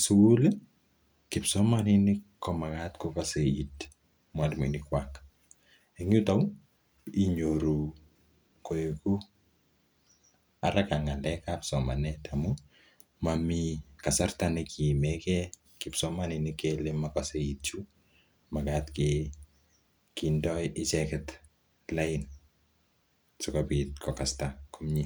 sugul ii. kipsomaninik koomagat kogose it mwalimuinikwak. En yuto inyoru koigu haraka ng'alekab somanet amun mami kasarta ne kiimege kipsomaninik kele mokose iit chu magat ke ndoi ichegte lain sikobit kogasta komie.